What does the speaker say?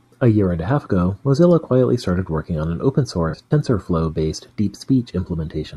A year and a half ago, Mozilla quietly started working on an open source, TensorFlow-based DeepSpeech implementation.